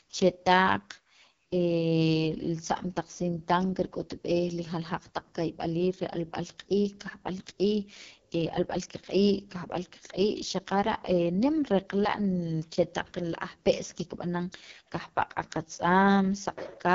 chetaq ritza'm taq sintan kirk'utb'ej li jaljaq taq kayb'aliil re alb'al q'iij, qajb'al q'iij, alb'al kiq'iiq', qajb'al kiq'iiq' xaqara' nem reqla'n chetaq aj pe's kikb'anan, kajpa' atza'm, saq